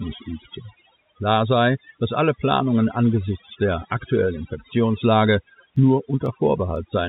übte. Klar sei, dass alle Planungen angesichts der aktuellen Infektionslage nur unter Vorbehalt sein